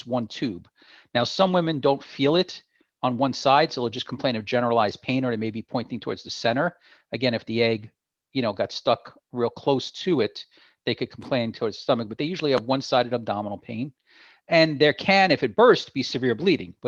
one tube. Now, some women don't feel it on one side, so they'll just complain of generalized pain, or they may be pointing towards the center. Again, if the egg, you know, got stuck real close to it, they could complain towards stomach, but they usually have one-sided abdominal pain. And there can, if it bursts, be severe bleeding,